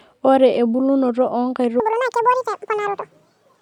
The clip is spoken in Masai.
ore ebulunoto oo nkaitubulu naa keiboori te mponaroto